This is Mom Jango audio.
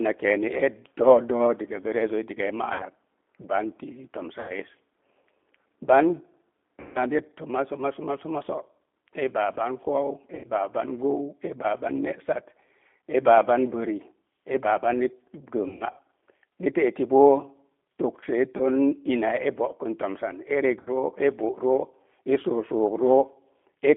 ana keenee ee doo doo diga rerezoi diga e ma'anak, bant ti toomsa ees. Bant, puna neet tumma sama soma soma so'. E baa ban koou, baa bam gou e baa ban ne'sat, e baaban bəri, e baa ban net gənga. Neta eti boo, togseeton ina e bo'kən toomsan, e reg roo, e bo'roo, e soo sook roo, e